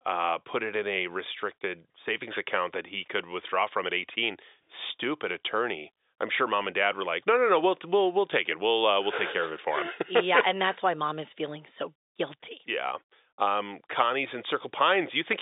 uh, put it in a restricted savings account that he could withdraw from at 18. Stupid attorney. I'm sure mom and dad were like, no, no, no, we'll we'll we'll take it. We'll uh, we'll take care of it for him. yeah, and that's why mom is feeling so guilty. Yeah, um, Connie's in Circle Pines. You think